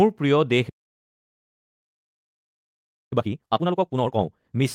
প্ৰিয় দেশবাসী, আপোনালোকক পুনৰ কওঁ,